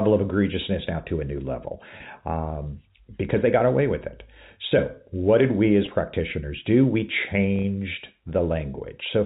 of egregiousness now to a new level um, because they got away with it. So, what did we as practitioners do? We changed the language. So,